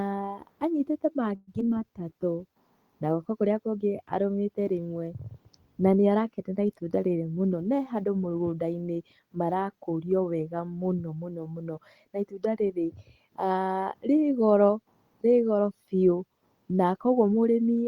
anyitĩte mangĩ matatũ, na guoko kũrĩa kũngĩ arũmĩte rĩmwe na nĩ arakenera ĩtunda rĩu mũno. Na ehandũ mũgũnda-inĩ marakũrio wega mũno mũno. Na ĩtunda rĩrĩ rĩ goro biũ na koguo mũrĩmi